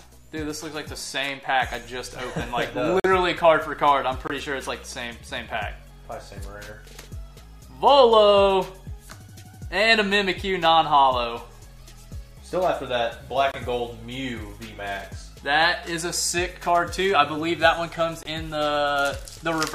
Dude, this looks like the same pack I just opened. Like literally card for card. I'm pretty sure it's like the same same pack. Probably same rare. Volo and a Mimikyu non-hollow. Still after that black and gold Mew VMAX. That is a sick card too. I believe that one comes in the, the reverse